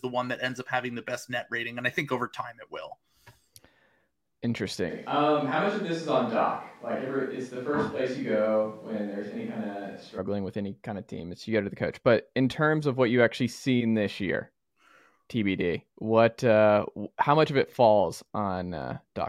the one that ends up having the best net rating, and I think over time it will. Interesting. Um, how much of this is on Doc? Like, ever, it's the first place you go when there's any kind of struggling with any kind of team. It's you go to the coach. But in terms of what you actually seen this year, TBD. What? Uh, how much of it falls on uh, Doc